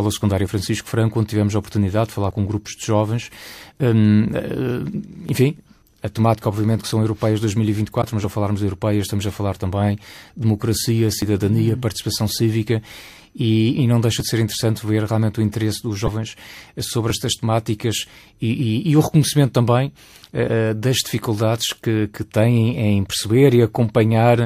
Secundária Francisco Franco, onde tivemos a oportunidade de falar com grupos de jovens, um, enfim, a temática, obviamente, que são europeias 2024, mas ao falarmos de europeias estamos a falar também democracia, cidadania, uhum. participação cívica e, e, não deixa de ser interessante ver realmente o interesse dos jovens eh, sobre estas temáticas e, e, e o reconhecimento também uh, das dificuldades que, que têm em perceber e acompanhar uh,